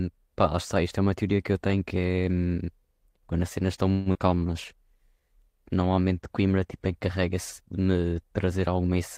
pá, lá está, isto é uma teoria que eu tenho que é um, quando as cenas estão calmas, normalmente Coimbra tipo, encarrega-se de me trazer alguma,